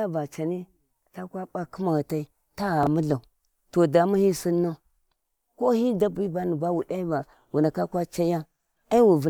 dava cani takwa p’a khinalitei to ta wuthau to ɗamun hi sinna kohi dabbi bani wu ɗivi wu ndaka kwa caya ai wubu